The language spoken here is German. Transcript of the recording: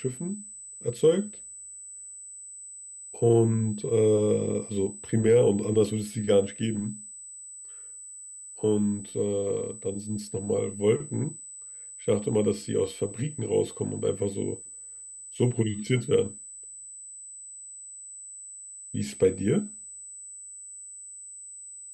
Schiffen erzeugt. Und äh, also primär und anders würde es die gar nicht geben. Und äh, dann sind es nochmal Wolken. Ich dachte immer, dass sie aus Fabriken rauskommen und einfach so, so produziert werden. Wie ist es bei dir?